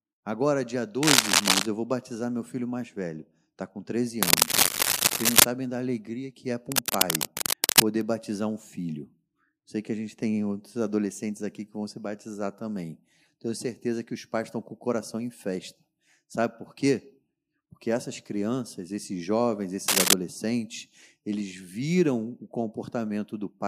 Agora, dia 12, irmãos, eu vou batizar meu filho mais velho, está com 13 anos. Vocês não sabem da alegria que é para um pai poder batizar um filho. Sei que a gente tem outros adolescentes aqui que vão se batizar também. Tenho certeza que os pais estão com o coração em festa. Sabe por quê? Porque essas crianças, esses jovens, esses adolescentes, eles viram o comportamento do pai